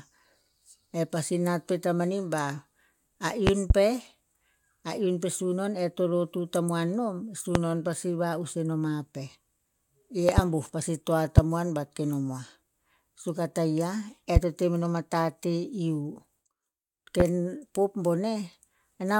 E pasi nat pet mani ba a iun pe, a iun pe sunon e to lotu tamuan nom e sunon pasi va'us e noma pe, i a ambu pasi toa tamuan bat ke moa. Suk a taia e to temenom a tateh iuh. Ken pop boneh,